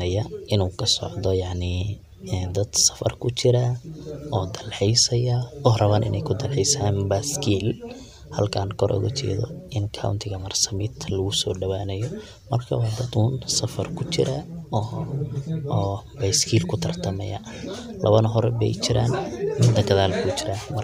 inu kasocda yacni dad safar kujiro oo dalxiisaya oo raban inay kudalxiisan baskeli halkan kor oga jeedo in kauntiga marbsabit lagusoodabanayo marka waa dad un safar kujira oo baskeli kutartamayo labana hor bay kujiran midna gadaal bu jira